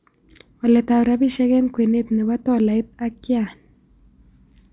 Waletap rabisiek eng' kwenet ne po tolait ak yan